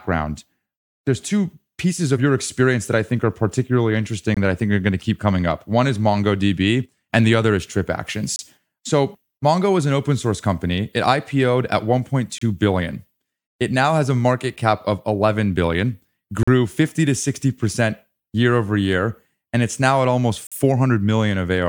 background. There's two pieces of your experience that I think are particularly interesting that I think are going to keep coming up. One is MongoDB, and the other is TripActions. So, Mongo is an open source company. It IPO'd at 1.2 billion. It now has a market cap of 11 billion, grew 50 to 60% year over year, and it's now at almost 400 million of